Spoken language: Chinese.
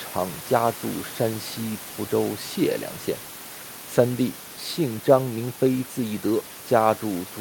长，家住山西蒲州解良县；三弟姓张，名飞，字翼德，家住